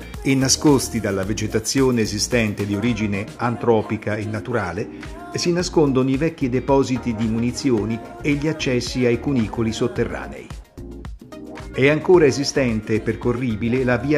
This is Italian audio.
e nascosti dalla vegetazione esistente di origine antropica e naturale, si nascondono i vecchi depositi di munizioni e gli accessi ai cunicoli sotterranei. È ancora esistente e percorribile la